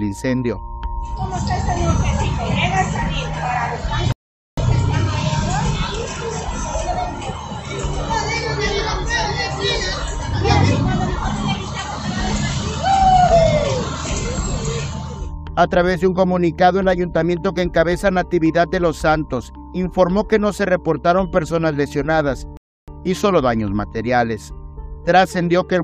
incendio a través de un comunicado el ayuntamiento que encabeza Natividad de los Santos informó que no se reportaron personas lesionadas y solo daños materiales. Trascendió que el